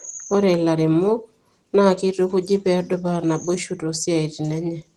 Ore ilairemok naa keitukuji pee edupaa naboisho toosiaitin enye.